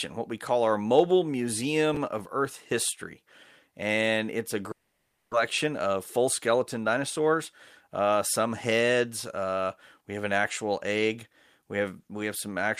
what we call our mobile museum of Earth history, and it's a great collection of full skeleton dinosaurs, uh, some heads. Uh, we have an actual egg. We have we have some